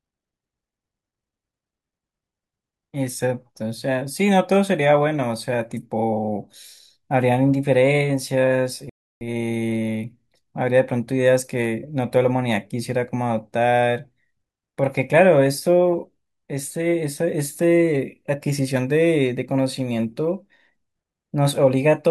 Exacto, o sea, sí, no todo sería bueno, o sea, tipo, habrían indiferencias, eh, habría de pronto ideas que no toda la humanidad quisiera como adoptar, porque claro, esto, este, esta, este adquisición de, de conocimiento nos obliga a